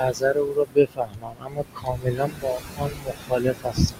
نظر او را بفهمم، اما کاملا با آن مخالف هستم.